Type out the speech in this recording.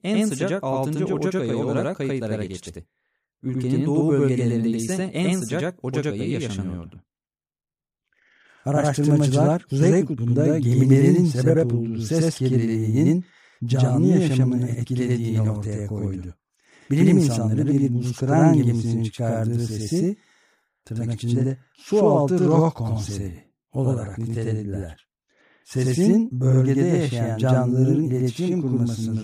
en sıcak 6. Ocak ayı olarak kayıtlara geçti. Ülkenin doğu bölgelerinde ise en sıcak Ocak ayı yaşanıyordu. Araştırmacılar Kuzey Kutbu'nda gemilerin sebep olduğu ses kirliliğinin canlı yaşamını etkilediğini ortaya koydu. Bilim insanları bir buz kıran gemisinin çıkardığı sesi tırnak içinde su altı rock konseri olarak nitelediler. Sesin bölgede yaşayan canlıların iletişim kurmasını